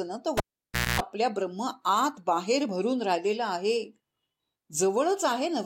ना तर आपल्या ब्रह्म आत बाहेर भरून राहिलेलं आहे जवळच आहे नव्हे